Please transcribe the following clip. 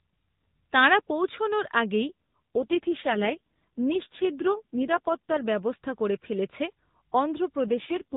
তাঁরা পৌঁছনোর আগেই, অতিথিশালায়, নিশ্ছিদ্র নিরাপত্তার ব্যবস্থা করে ফেলেছে, অন্ধ্রপ্রদেশের